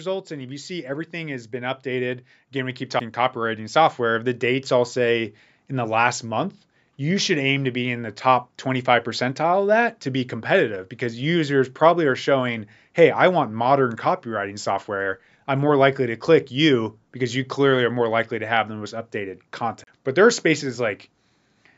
results. And if you see everything has been updated, again, we keep talking copywriting software, if the dates all say in the last month, you should aim to be in the top 25 percentile of that to be competitive because users probably are showing, hey, I want modern copywriting software. I'm more likely to click you because you clearly are more likely to have the most updated content. But there are spaces like